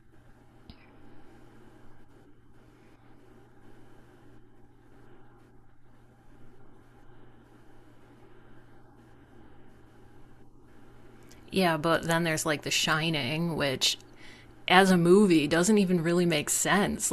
Yeah, but then there's like The Shining, which as a movie doesn't even really make sense.